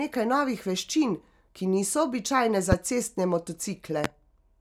nekaj novih veščin, ki niso običajne za cestne motocikle.